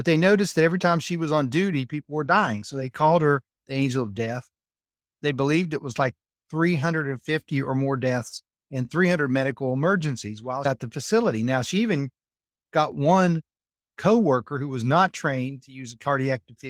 they noticed that every time she was on duty, people were dying. So they called her the angel of death. They believed it was like 350 or more deaths and 300 medical emergencies while at the facility. Now, she even got one coworker who was not trained to use a cardiac